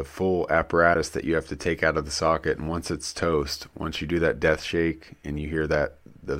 full apparatus that you have to take out of the socket and once it's toast, once you do that death shake and you hear that those